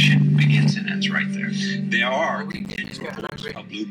begins and ends right there. There are continued reports of blue